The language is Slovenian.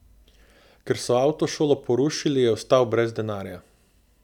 Ker so avtošolo porušili je ostal brez denarja.